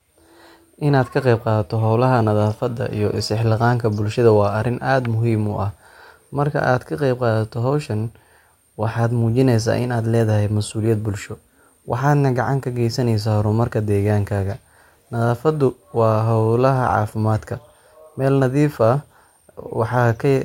Inaad ka qayb qaadato hawlaha nadaafadda iyo is-xilqaanka bulshada waa arrin aad u muhiim ah. Marka aad ka qeyb qaadato hawshan, waxaad muujinaysaa in aad leedahay mas’uuliyad bulsho, waxaadna gacan ka geysaneysaa horumarka deegaankaaga. Nadaafaddu waa halbowlaha caafimaadka. Meel nadiif ah waxaa ka